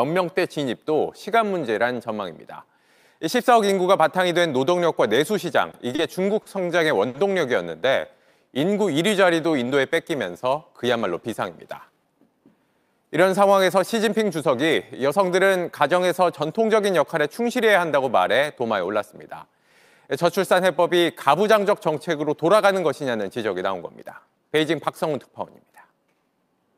연명대 진입도 시간 문제란 전망입니다. 14억 인구가 바탕이 된 노동력과 내수시장, 이게 중국 성장의 원동력이었는데 인구 1위 자리도 인도에 뺏기면서 그야말로 비상입니다. 이런 상황에서 시진핑 주석이 여성들은 가정에서 전통적인 역할에 충실해야 한다고 말해 도마에 올랐습니다. 예, 저출산 해법이 가부장적 정책으로 돌아가는 것이냐는 지적이 나온 겁니다. 베이징 박성훈 특파원입니다.